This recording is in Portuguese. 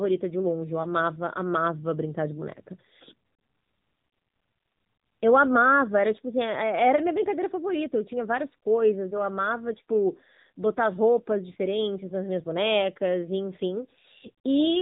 favorita de longe. Eu amava, amava brincar de boneca. Eu amava, era tipo assim, é- é, era minha brincadeira favorita. Eu tinha várias coisas, eu amava, tipo, botar as roupas diferentes nas minhas bonecas, e enfim. E